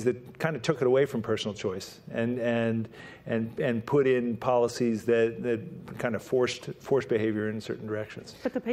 that kind of took it away from personal choice and and and and put in policies that that kind of forced forced behavior in certain directions. But the